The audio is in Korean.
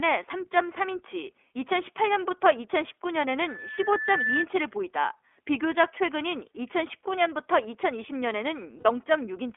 3.3인치, 2018년부터 2019년에는 15.2인치를 보이다. 비교적 최근인 2019년부터 2020년에는 0.6인치,